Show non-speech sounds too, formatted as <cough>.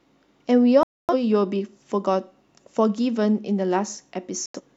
and we all you'll be <unintelligible> forgiven in the last episode